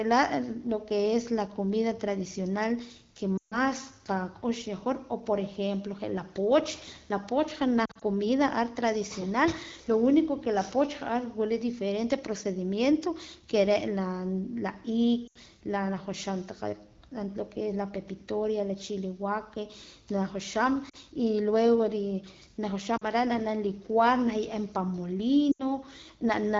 laa' lo que es la comida tradicional que más qak'ux yahwur por ejemplo je' la pooch la pooch janaj comida tradicional lo único que la pooch ja'ar wula diferente procedimiento que re' la iik najoxoom la pepitoria la chile guaque najoxoom y luego najoxoom are' nab'anaam licuar na ye'eem pan molino na naam